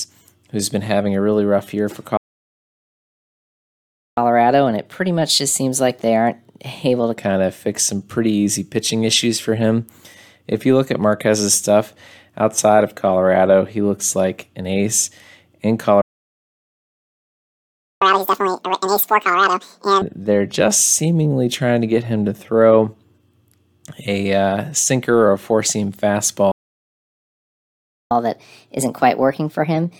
who's been having a really rough year for Colorado, and it pretty much just seems like they aren't able to kind of fix some pretty easy pitching issues for him. If you look at Marquez's stuff outside of Colorado, he looks like an ace in Colorado. He's definitely a, an ace for Colorado. And they're just seemingly trying to get him to throw a uh, sinker or a four seam fastball that isn't quite working for him.